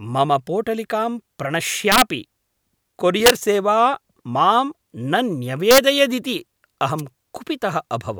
मम पोटलिकां प्रणश्यापि कोरियर्सेवा मां न न्यवेदयदिति अहं कुपितः अभवम्।